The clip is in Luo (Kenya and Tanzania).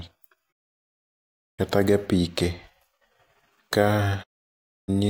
kata gi apike. Ka